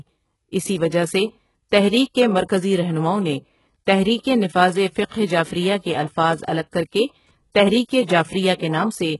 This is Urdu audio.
اسی وجہ سے تحریک کےمرکزی رہنماؤں نے تحریک نفاذ فقہ جعفریہ کے الفاظ الگ کر کے تحریک جعفریہ کے نام سے